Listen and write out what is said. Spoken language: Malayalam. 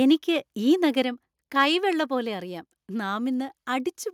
എനിക്ക് ഈ നഗരം കൈവെള്ള പോലെ അറിയാം. നാമിന്ന് അടിച്ചുപൊളിക്കും.